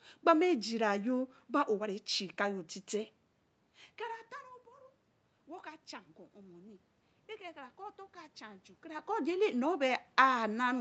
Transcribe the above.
gbara jira yih weh chi kayor tiete, kare tan oboro woka cha gbam onoma re ke kara koo to kaa chan, kara koo nor bai áá naru